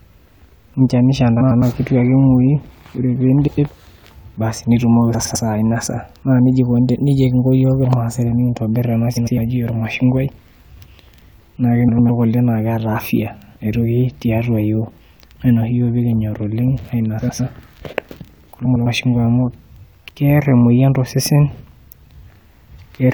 ninchamicham anaa kengoyi ore pidim ningasaa ainasa na nejia nejia ikuni irmaasai tenikiguet irmashungwai na kemelok oleng na keeta afya na ina oshi pekinyor yiok ainosa kulo mashungwa amu kear emoyian